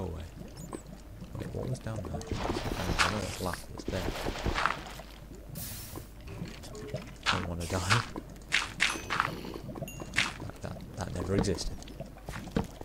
away. Wait, what was down there? existed.